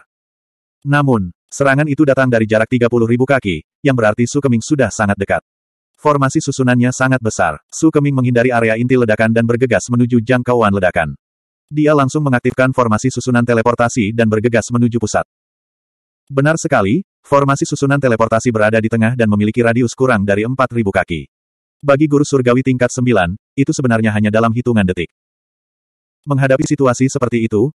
Namun, serangan itu datang dari jarak ribu kaki, yang berarti Su Keming sudah sangat dekat. Formasi susunannya sangat besar. Su Keming menghindari area inti ledakan dan bergegas menuju jangkauan ledakan. Dia langsung mengaktifkan formasi susunan teleportasi dan bergegas menuju pusat. Benar sekali, formasi susunan teleportasi berada di tengah dan memiliki radius kurang dari 4.000 kaki. Bagi guru surgawi tingkat 9, itu sebenarnya hanya dalam hitungan detik. Menghadapi situasi seperti itu,